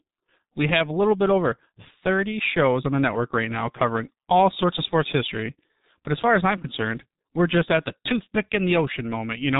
We have a little bit over 30 shows on the network right now covering all sorts of sports history. But as far as I'm concerned, we're just at the toothpick in the ocean moment, you